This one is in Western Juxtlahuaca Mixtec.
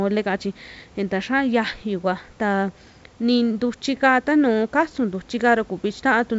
mole kaa chi xa taxia xiayu kua ta ni ntuchi ka, tanu kasun ntuchi'ka ra kuvi chitaa